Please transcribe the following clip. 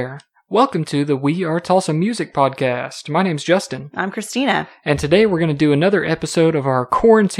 Welcome to the We Are Tulsa Music Podcast. My name's Justin. I'm Christina. And today we're going to do another episode of our quarantine